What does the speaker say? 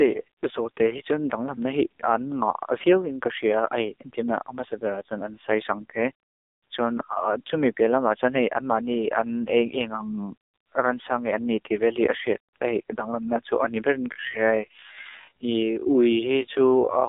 xótei hi tsún danglam nahi an nga athéawin kaxéa ái tína amasabera tsún an sái sángke. Tsún tsúmi pélá maatsáani an maani an éng áng ran sáng áni tibéli áxéat ái danglam na tsú anibérin kaxéa ái. I wéi hi tsú